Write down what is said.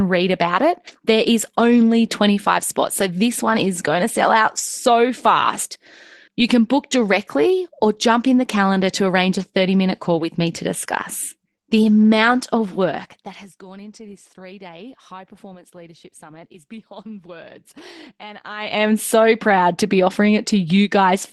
and read about it. There is only 25 spots, so this one is going to sell out so fast. You can book directly or jump in the calendar to arrange a 30 minute call with me to discuss. The amount of work that has gone into this three day high performance leadership summit is beyond words. And I am so proud to be offering it to you guys